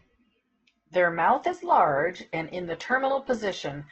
Their mouth is large and in the terminal position